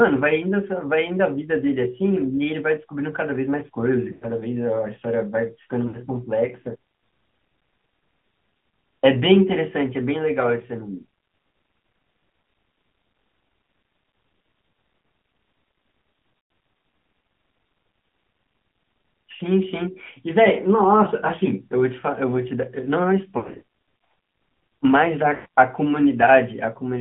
mano, vai indo, essa- vai indo a vida dele assim, e ele vai descobrindo cada vez mais coisas, e cada vez a história vai ficando mais complexa. É bem interessante, é bem legal esse anime. Sim, sim. E, velho, nossa, assim, eu vou te falar, eu vou te dar, não é um spoiler. Mas a, a comunidade, a